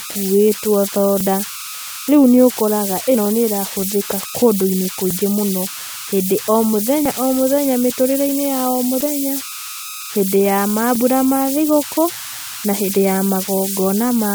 gũkuĩtwo thoda, rĩu nĩũkoraga ĩno nĩrahũthĩka kũndũ-inĩ kũingĩ mũno, hĩndĩ o mũthenya o mũthenya mĩtũrĩre-inĩ ya o mũthenya, hĩndĩ ya mambura ma thigũkũ, na hĩndĩ ya magongona ma